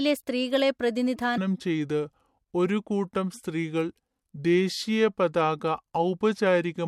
സ്ത്രീകളെ പ്രതിനിധാനം ചെയ്ത് ഒരു കൂട്ടം സ്ത്രീകൾ ദേശീയ പതാക ഔപചാരികമായി